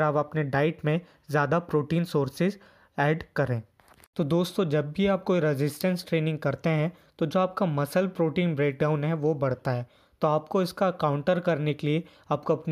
आप अपने डाइट में ज़्यादा प्रोटीन सोर्सेज ऐड करें तो दोस्तों जब भी आप कोई रेजिस्टेंस ट्रेनिंग करते हैं तो जो आपका मसल प्रोटीन ब्रेकडाउन है वो बढ़ता है तो आपको इसका काउंटर करने के लिए आपको अपनी